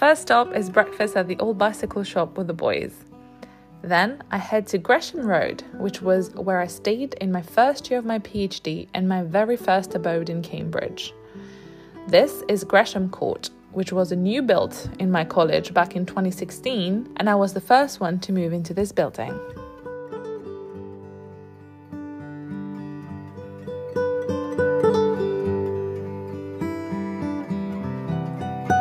First stop is breakfast at the old bicycle shop with the boys. Then I head to Gresham Road, which was where I stayed in my first year of my PhD and my very first abode in Cambridge. This is Gresham Court, which was a new build in my college back in 2016, and I was the first one to move into this building.